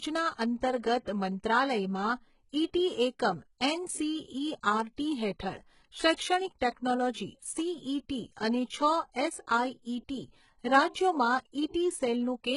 યોજના અંતર્ગત મંત્રાલયમાં ઇટી એકમ એનસીઇઆરટી હેઠળ શૈક્ષણિક ટેક્નોલોજી સીઈટી અને છ એસઆઈઇટી રાજ્યોમાં ઇટી સેલનું